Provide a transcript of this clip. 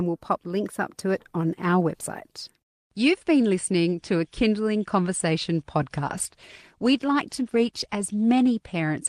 we'll pop links up to it on our website. You've been listening to a Kinderling Conversation podcast. We'd like to reach as many parents